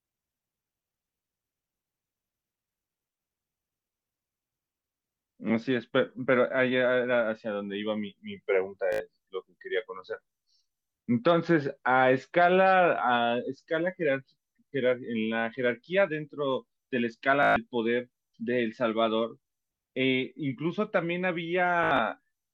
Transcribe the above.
Así es, pe- pero, allá era hacia donde iba mi, mi pregunta, es lo que quería conocer. Entonces, a escala, a escala jerar- jerar- en la jerarquía dentro de la escala del poder de El Salvador, eh, incluso también había